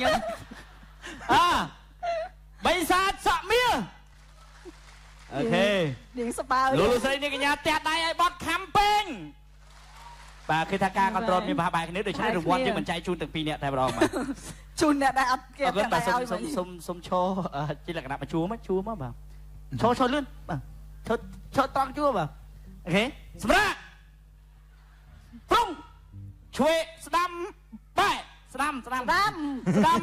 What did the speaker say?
ញ៉ឹងអើបិសាទសក់មៀអូខេនាងសបើលោកលោកស្រីនាងកញ្ញាផ្ទះដៃឲ្យបត់ខំពេញបាទគេថាការគ្រប់គ្រងមានបះបាយគ្នាដូច្នេះរង្វាន់យើងមិនចែកជូនទាំងពីរអ្នកតែម្ដងមកជូនអ្នកដែលអត់គេអត់តែឲ្យសុំសុំសុំឈរជាលក្ខណៈមកជួមកជួមកបាទឈរឈរលឿនបាទឈរឈរត្រង់ជួបាទអូខេសម្រាប់ប្រុងឆ្វេស្ដាំបែកស្ដាំស្ដាំស្ដាំស្ដាំ